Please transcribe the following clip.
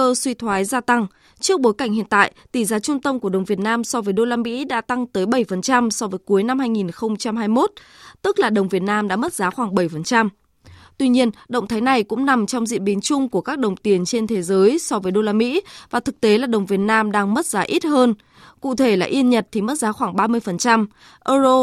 cơ suy thoái gia tăng. Trước bối cảnh hiện tại, tỷ giá trung tâm của đồng Việt Nam so với đô la Mỹ đã tăng tới 7% so với cuối năm 2021, tức là đồng Việt Nam đã mất giá khoảng 7%. Tuy nhiên, động thái này cũng nằm trong diễn biến chung của các đồng tiền trên thế giới so với đô la Mỹ và thực tế là đồng Việt Nam đang mất giá ít hơn. Cụ thể là Yên Nhật thì mất giá khoảng 30%, Euro